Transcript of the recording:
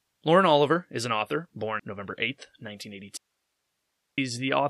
Lauren Oliver is an author, born November 8th, 1982, she's the